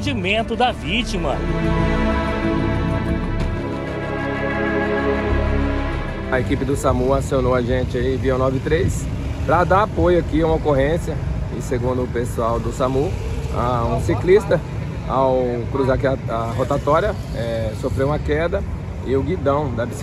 atendimento da vítima. A equipe do SAMU acionou a gente aí via 93 para dar apoio aqui a uma ocorrência. E segundo o pessoal do SAMU, um ciclista, ao cruzar aqui a, a rotatória, é, sofreu uma queda e o guidão da